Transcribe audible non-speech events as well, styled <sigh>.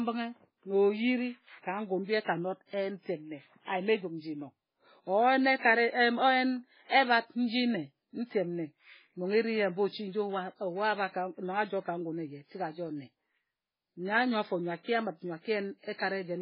mbǝnghe na oyini ka ngun mbi e ka not e yen ntem nne a yim ejum nji no, o yen ekat e <hesitation> o yen ebhat nji nne, ntem nne nong e ri ye mba ochi nji nong <hesitation> nji a bha nong tik a joe ka ngun eye tik a joe nne. Nne anyo afo nyo a kpi amǝt nyo a ki yen ekat ejen